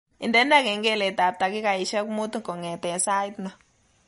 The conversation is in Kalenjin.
Indene kengeletab takikaishek muut kongete sait ni